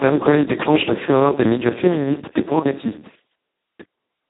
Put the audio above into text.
Dan Quayle déclenche la fureur des milieux féministes et progressistes.